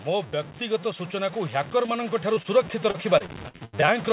ମୋ ବ୍ୟକ୍ତିଗତ ସୂଚନାକୁ ହ୍ୟାକର୍‌ମାନଙ୍କ ଠାରୁ ସୁରକ୍ଷିତ ରଖିବାରେ ବ୍ୟାଙ୍କର